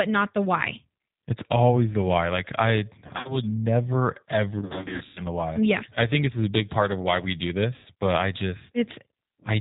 but not the why. It's always the why. Like I I would never ever understand the why. Yeah. I think this is a big part of why we do this, but I just It's I